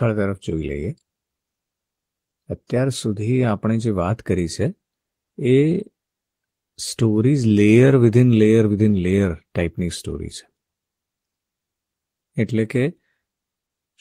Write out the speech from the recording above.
તરફ જોઈ લઈએ અત્યાર સુધી આપણે જે વાત કરી છે એ stories layer within layer within layer ટાઈપની સ્ટોરી છે એટલે કે